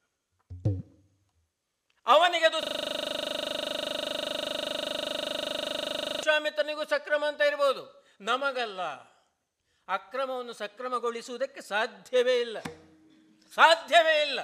ಅವನಿಗೆ ಅದು ವಿಶ್ವಾಮಿತ್ರನಿಗೂ ಸಕ್ರಮ ಅಂತ ಇರ್ಬೋದು ನಮಗಲ್ಲ ಅಕ್ರಮವನ್ನು ಸಕ್ರಮಗೊಳಿಸುವುದಕ್ಕೆ ಸಾಧ್ಯವೇ ಇಲ್ಲ ಸಾಧ್ಯವೇ ಇಲ್ಲ